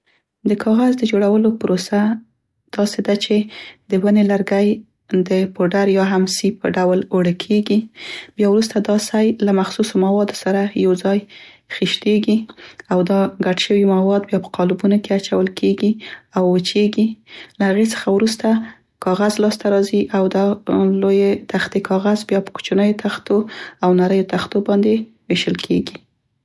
د کاغذ د جوړول پروسه داسې ته چې د ونې لرګی د پوډر یا هم سي په ډول اړه کیګي، بیا وروسته دا سی له مخصوصو موادو سره یو ځای خیشتیګي، او دا ګډ شوي مواد بیا په قالبونو کې اچول کیګي او وچیګي. له هغې څخه وروسته کاغذ لاسته راځي او دا لویې تختې کاغذ بیا په کوچنیو تختو او نریو تختو باندې ویشل کیګي.